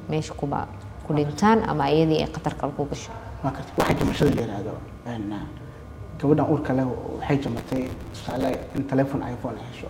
meesha kuba ku dhintaan ama iyadii ay khatar kale ku gasho waxa jamashada la yiraahdo gabadhan uurka leh waxay jamatay tusaale in telephone iphone ay hesho